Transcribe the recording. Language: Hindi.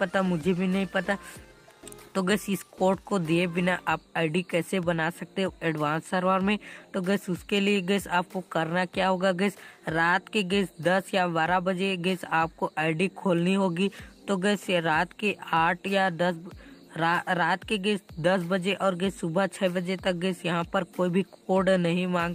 पता मुझे भी नहीं पता तो गैस इस कोड को दिए बिना आप आईडी कैसे बना सकते हो एडवांस सर्वर में तो गैस उसके लिए गैस आपको करना क्या होगा गैस रात के गैस 10 या 12 बजे गैस आपको आईडी खोलनी होगी तो गैस रात के 8 या दस रा, रात के गैस दस बजे और गैस सुबह छः बजे तक गैस यहाँ पर कोई भी कोड नहीं मांगता